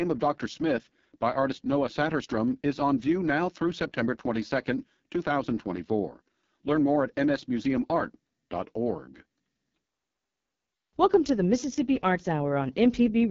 of Dr. Smith by artist Noah Saterstrom is on view now through September 22, 2024. Learn more at msmuseumart.org. Welcome to the Mississippi Arts Hour on MPB